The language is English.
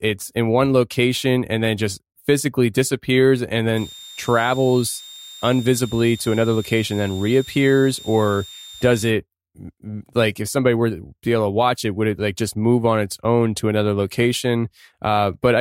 it's in one location and then just physically disappears and then travels unvisibly to another location then reappears or does it like if somebody were to be able to watch it, would it like just move on its own to another location? Uh, but I,